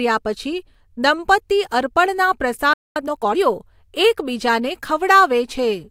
કર્યા પછી, દંપતિ અર્પણના પ્રસાદનો કોળિયો એકબીજાને ખવડાવે છે.